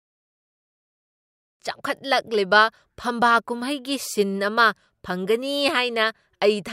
ꯃꯨꯝꯕꯥꯏꯗ ꯑꯁꯤꯒꯨꯝꯕ ꯆꯥꯎꯈꯠꯂꯛꯂꯤꯕ ꯐꯝꯕꯥꯛ ꯀꯨꯝꯍꯩꯒꯤ ꯁꯤꯟ ꯑꯃ ꯐꯪꯒꯅꯤ ꯍꯥꯏꯅ ꯑꯩ